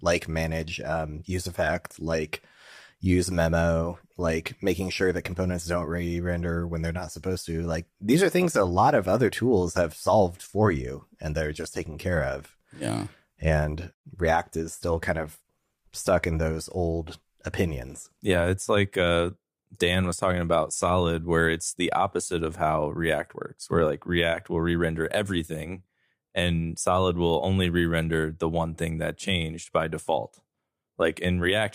like manage um, use effect, like use memo, like making sure that components don't re-render when they're not supposed to. Like these are things a lot of other tools have solved for you, and they're just taken care of. Yeah and React is still kind of stuck in those old opinions. Yeah, it's like uh, Dan was talking about Solid, where it's the opposite of how React works, where like React will re render everything and Solid will only re render the one thing that changed by default. Like in React,